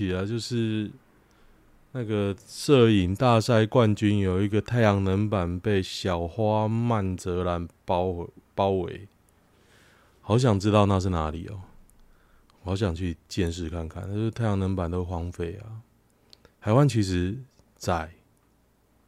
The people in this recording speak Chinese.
啊，就是那个摄影大赛冠军有一个太阳能板被小花曼泽兰包围包围，好想知道那是哪里哦，我好想去见识看看。但是太阳能板都荒废啊，台湾其实窄，